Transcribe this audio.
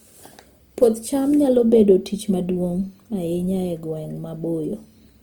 Puoth cham nyalo bedo tich maduong' ahinya e gwenge maboyo